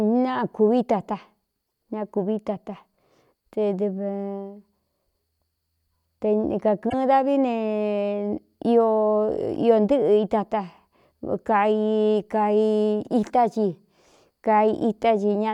naꞌa kūví tatá ñá kūví tata te e kākɨ̄ɨn davi ne iō ntɨ́ꞌɨ itata kai ka itá ci kai itá i ña